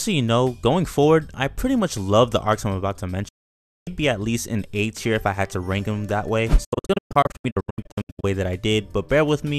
so you know, going forward, I pretty much love the arcs I'm about to mention. they'd be at least an A tier if I had to rank them that way. So it's gonna be hard for me to rank them the way that I did, but bear with